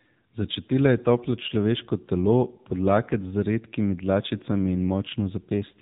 Začutila je toplo človeško telo, podlaket z redkimi dlačicami in močno zapestje.